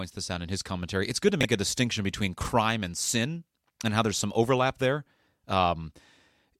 this out in his commentary. It's good to make a distinction between crime and sin, and how there's some overlap there. Um,